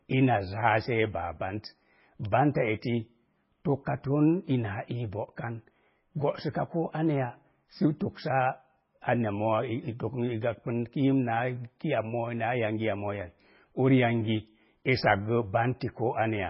ina zaa see baa bant. Banta eti tokaton ina a ii bo'kan, go'suka ko aneya, sə toksa ana moo̱ i toka, i gaɓɓən kiim naa ki'a mooi, naa yangi ya mooi yan. Uriyangi esakggə, banti ko aneya.